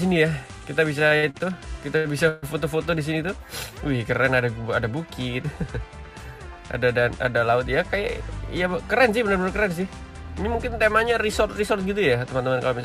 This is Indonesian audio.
sini ya kita bisa itu kita bisa foto-foto di sini tuh wih keren ada ada bukit ada dan ada laut ya kayak ya keren sih benar-benar keren sih ini mungkin temanya resort resort gitu ya teman-teman kalau